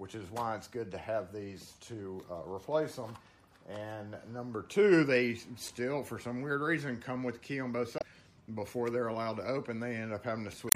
which is why it's good to have these to uh, replace them. And number two, they still, for some weird reason, come with key on both Before they're allowed to open, they end up having to switch